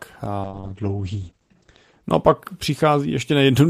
dlouhý. No a pak přichází ještě nejjednodušší